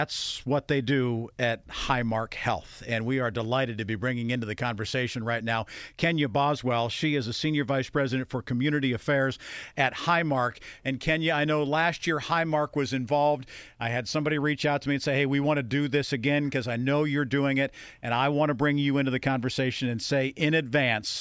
that's what they do at Highmark Health. And we are delighted to be bringing into the conversation right now Kenya Boswell. She is a Senior Vice President for Community Affairs at Highmark. And Kenya, I know last year Highmark was involved. I had somebody reach out to me and say, hey, we want to do this again because I know you're doing it. And I want to bring you into the conversation and say in advance